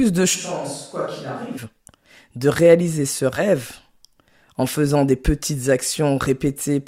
de chances, quoi qu'il arrive, de réaliser ce rêve en faisant des petites actions répétées